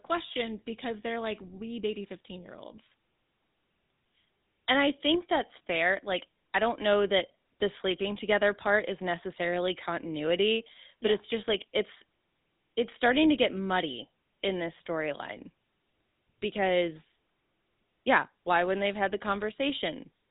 question because they're like wee baby 15 year olds. And I think that's fair. Like, I don't know that the sleeping together part is necessarily continuity, but yeah. it's just like it's it's starting to get muddy in this storyline because yeah, why wouldn't they've had the conversation?